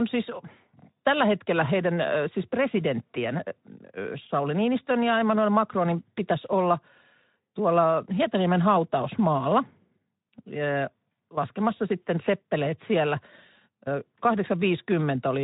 on siis Tällä hetkellä heidän siis presidenttien Sauli Niinistön ja Emmanuel Macronin pitäisi olla tuolla Hietaniemen hautausmaalla laskemassa sitten seppeleet siellä. 8.50 oli